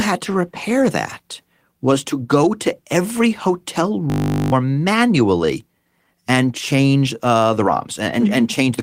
had to repair that was to go to every hotel room door manually and change uh, the ROMs and, mm-hmm. and change the